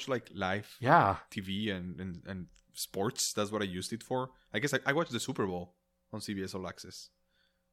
like live, yeah, TV and and, and sports. That's what I used it for. I guess I, I watched the Super Bowl on CBS All Access.